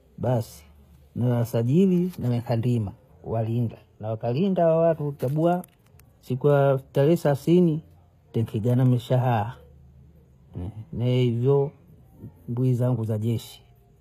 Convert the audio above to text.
basi mmewasajili nawekwa ndima walinde, na wakalinda hao watu ikabuya siku ya tarehe selasini tekiganya mishahara, mwe hivyo mbuyi zangu za jeshi,